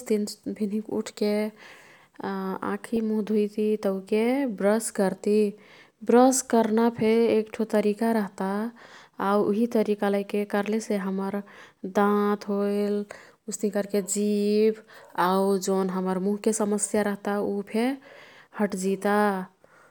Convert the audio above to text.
दिन भिन्हिक उठ्के आँखी मुह धुइती तौके ब्रस कर्ती। ब्रस कर्नाफे एक्ठो तरिका रह्ता। आऊ उही तरिका लैके कर्लेसे हम्मर दाँत होईल उस्ती कर्के जीभ आऊ जोन हम्मर मुह के समस्या रह्ता ऊ फे हट जिता